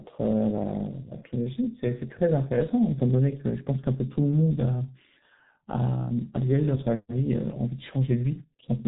tra- la, la transition, c'est c'est très intéressant, étant donné que je pense qu'un peu tout le monde a, a, a déjà eu dans sa vie euh, envie de changer de vie, tout